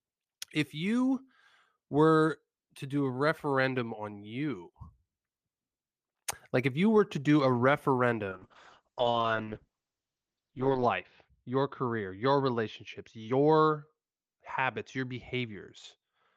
if you were to do a referendum on you, like if you were to do a referendum on your life, your career, your relationships, your habits, your behaviors,